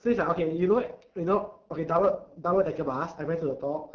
so it's like okay you know what you know okay double double decker bus I went to the top I